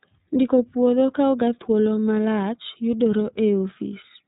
Ndiko puodho kawoga thuolo malach yudore e ofis